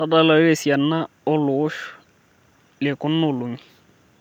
tadalayu tesiana ooloowosh lekunaolong'i